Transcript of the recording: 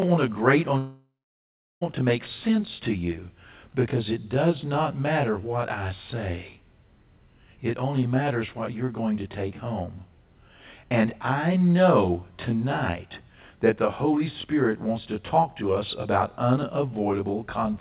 want to grate on want to make sense to you because it does not matter what I say. It only matters what you're going to take home. And I know tonight that the Holy Spirit wants to talk to us about unavoidable